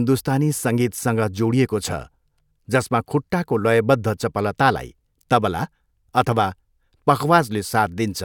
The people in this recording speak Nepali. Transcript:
हिन्दुस्तानी सङ्गीतसँग जोडिएको छ जसमा खुट्टाको लयबद्ध चपलतालाई तबला अथवा पखवाजले साथ दिन्छ।